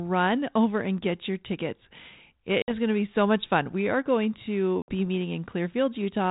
run over and get your tickets. It is going to be so much fun. We are going to be meeting in Clearfield, Utah